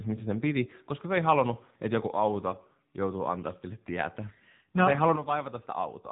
missä sen piti, koska se ei halunnut, että joku auto joutuu antaa sille tietä. No, se ei halunnut vaivata sitä autoa.